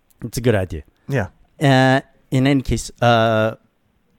It's a good idea. Yeah. Uh, in any case,